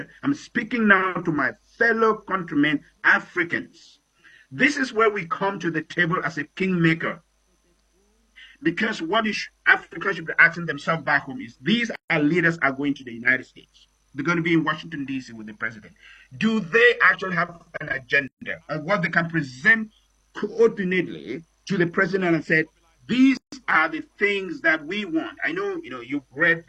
I'm speaking now to my fellow countrymen, Africans. This is where we come to the table as a kingmaker. Because what is Africa should be asking themselves back home is these are leaders are going to the United States. They're going to be in Washington, D.C. with the president. Do they actually have an agenda and what they can present coordinately to the president and said, these are the things that we want. I know, you know, you read